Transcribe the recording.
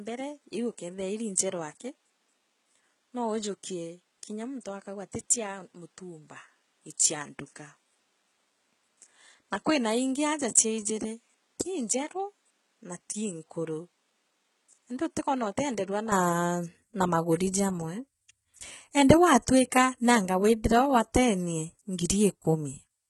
mbele iu ikeethiwa iri injeru aaki noujikie kirya muntu akauga tichia mutumba nichia nduka na kwina ingi aaja chia iijiri tiinjeru na tiinkuru indi utikwana utie utienderua naa maguri jamwe endi gwatwika nonga withiroogwatenie ngiri ikumi